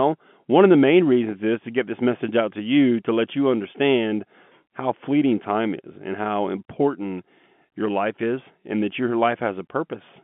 one of the main reasons is to get this message out to you to let you understand how fleeting time is and how important your life is and that your life has a purpose